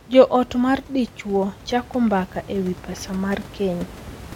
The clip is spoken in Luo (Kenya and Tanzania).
Jo ot mar dichuo chako mbaka e wi pesa mar keny